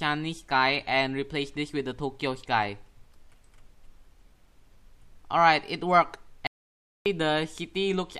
sunny sky and replaced this with the Tokyo sky alright it worked as the city looks